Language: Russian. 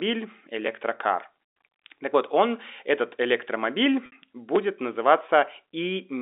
электрокар. Так вот, он, этот электромобиль, будет называться